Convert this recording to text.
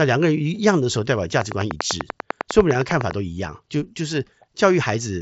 两个人一样的时候，代表价值观一致，所以我们两个看法都一样，就就是教育孩子